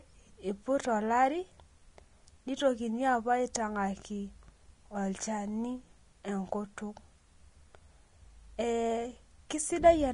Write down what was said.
iput olari, nitokini apuo aitong'aki olchani enkutuk. Kisidai